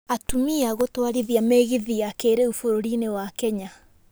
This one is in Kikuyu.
Atumia gũtwarithia mĩgithi ya kĩrĩu bũrũrinĩ wa Kenya.